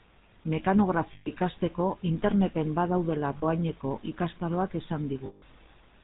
Mekanografia ikasteko Interneten badaudela doaneko ikastaroak esan digu.